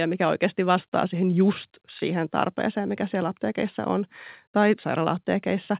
mikä oikeasti vastaa siihen just siihen tarpeeseen, mikä siellä apteekeissa on tai sairaala-apteekeissa,